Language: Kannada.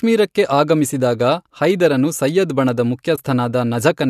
ಕಾಶ್ಮೀರಕ್ಕೆ ಆಗಮಿಸಿದಾಗ, ಹೈದರನು ಸಯ್ಯದ್ ಬಣದ ಮುಖ್ಯಸ್ಥನಾದ ನಝುಕನಿಗೆ